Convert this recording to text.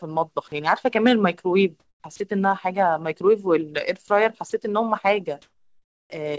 المطبخ يعني عارفة كمان الميكرويف حسيت انها حاجة مايكرويف والاير فراير حسيت ان هم حاجة آه،